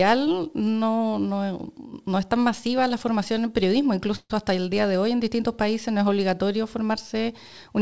mundial no, es tan masiva la formación en periodismo. Incluso hasta el día de hoy en distintos países no es obligatorio formarse